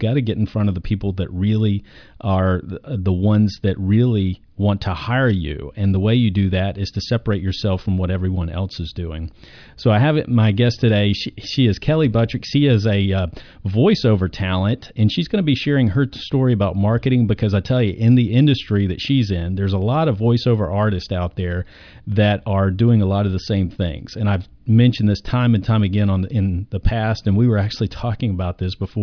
got to get in front of the people that really are the ones that really want to hire you and the way you do that is to separate yourself from what everyone else is doing so i have my guest today she, she is kelley buttrick she is a uh, voiceover talent and she's going to be sharing her story about marketing because i tell you in the industry that she's in there's a lot of voiceover artists out there that are doing a lot of the same things and i've mentioned this time and time again on the, in the past, and we were actually talking about this before